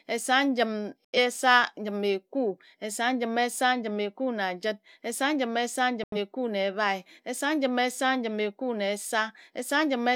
esam njim esa njim eku esam njim eku na jət. Esam njim esa njim eku na ebhe. Esam nji esa nji eku na esa esam njim